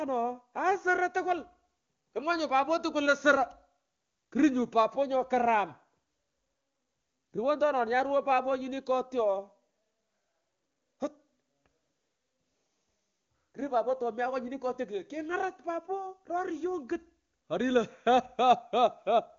ooh aaii soro tukwul kumwa nyu papo tukwul lo soro kruu nyu papo nyokaram ruwontonona nyay ruwoy papo nyini kolyo ooh ouch kamung kru papo nyini le ogho nyini kotyo kire kngarach papo rariyu ongut roriyi la